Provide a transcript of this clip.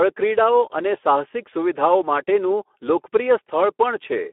જળક્રીડાઓ અને સાહસિક સુવિધાઓ માટેનું લોકપ્રિય સ્થળ પણ છે.